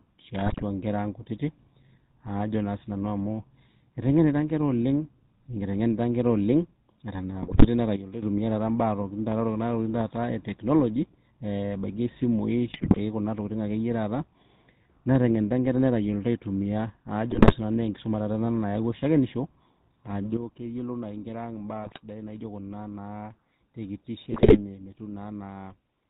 tiatua Nkera ang kutiti amu etengenita Nkera oleng Eton akutiti netayioliti aitumia Kuna tokitin ee tekinoloji ebaiki esimu ebaiki akeyie Kuna tokitin taata netengenita Nkera netalyiolo aitumia naa tenkisuma taata ena nayaua shakenisho Ajo keyiolou taata Nkera mbaa sidain naijio Kuna tee kitisho enye metumi naa enaa